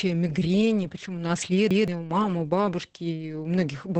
мигрени, почему наследованной у мамы, у бабушки, у многих была